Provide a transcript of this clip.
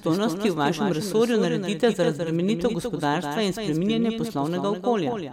pristojnosti v vašem resorju naredite za razbremenitev gospodarstva in spreminjanje poslovnega okolja?